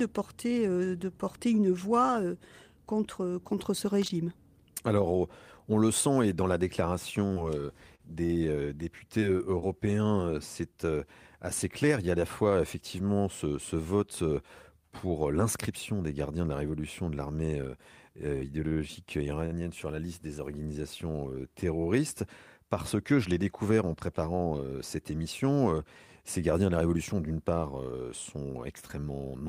de porter, de porter une voix contre, contre ce régime. Alors, on le sent et dans la déclaration des euh, députés euh, européens, euh, c'est assez clair. Il y a à la fois effectivement ce, vote pour l'inscription des gardiens de la révolution de l'armée idéologique iranienne sur la liste des organisations terroristes parce que je l'ai découvert en préparant cette émission. ces gardiens de la Révolution, d'une part, sont extrêmement